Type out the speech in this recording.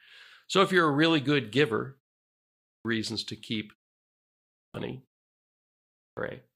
So if you're a really good giver, reasons to keep money IRA.